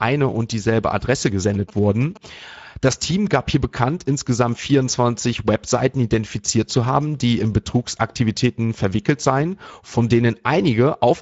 eine und dieselbe Adresse gesendet wurden. Das Team gab hier bekannt, insgesamt 24 Webseiten identifiziert zu haben, die in Betrugsaktivitäten verwickelt seien, von denen einige auf